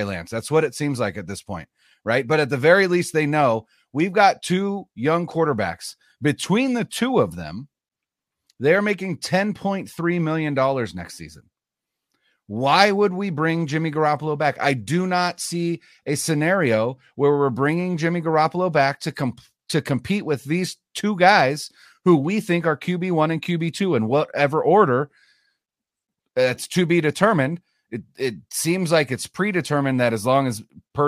Lance. That's what it seems like at this point, right? But at the very least, they know we've got two young quarterbacks. Between the two of them, they're making $10.3 million next season. Why would we bring Jimmy Garoppolo back? I do not see a scenario where we're bringing Jimmy Garoppolo back to com to compete with these two guys who we think are QB1 and QB2 in whatever order that's to be determined. It, it seems like it's predetermined that as long as Purdy